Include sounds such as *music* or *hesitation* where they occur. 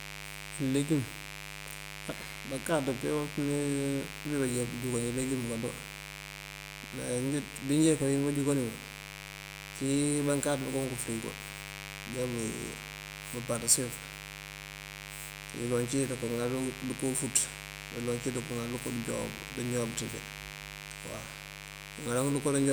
Ileegum, á bákáaţ peewun pëëme bibáajee búnkajúkan ileengum búunkáado. *hesitation* me bíinjee káawín báanjúnkáyël, ţíi mbáankáaţ bunkunk fëërigo. Bëënjáabú búunpáţësiyël. Iloŋ cí ndoonko ŋalëyunk ndoonko ufúuţ, nduloŋ cí ndoonko ŋalëyunk ndoonko dúnjowabëţ ndáanjowabëţëdí waw. Ŋálëyunk ndoonko